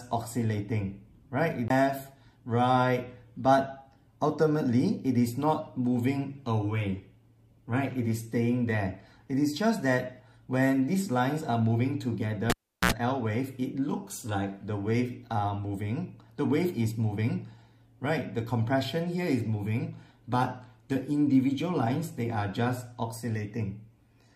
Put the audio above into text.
oscillating, right? It left, right, but ultimately it is not moving away, right? It is staying there. It is just that when these lines are moving together a L wave, it looks like the wave are moving, the wave is moving, right? The compression here is moving, but the individual lines, they are just oscillating.